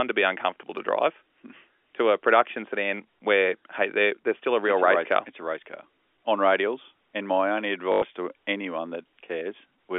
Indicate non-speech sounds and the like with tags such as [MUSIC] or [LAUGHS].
to be uncomfortable to drive [LAUGHS] to a production sedan where hey, they're, they're still a real race, race car. It's a race car on radials. And my only advice to anyone that cares would